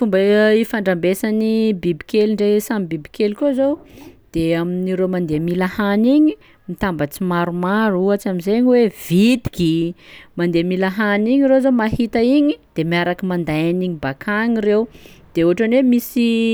fomba ifandrambesan'ny bibikely ndre samy bibikely koa zao de amin'ireo mandeha mila hany igny mitambatsy maromaro ohatsy am'izay gny hoe vitiky, mandeha mila hany igny reo zao mahita igny de miaraka manday an'igny bakagny reo, de ohatra ny hoe misy